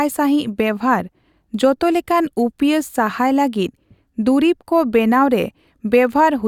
ᱥᱟᱺᱦᱤᱡ ᱵᱮᱵᱷᱟᱨ ᱡᱚᱛᱚ ᱞᱮᱠᱟᱱ ᱩᱯᱭᱟᱺᱥ ᱥᱟᱦᱟᱭ ᱞᱟᱹᱜᱤᱫ ᱫᱩᱨᱤᱵ ᱠᱚ ᱵᱮᱱᱟᱣ ᱨᱮ ᱵᱮᱵᱷᱟᱨ